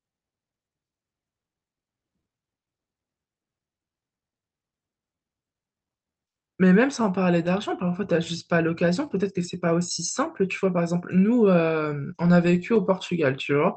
mais même sans parler d'argent, parfois, t'as juste pas l'occasion. Peut-être que c'est pas aussi simple, tu vois. Par exemple, nous, euh, on a vécu au Portugal, tu vois.